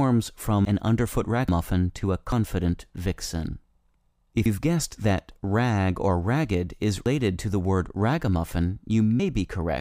from an underfoot ragamuffin to a confident vixen. If you've guessed that rag or ragged is related to the word ragamuffin, you may be correct,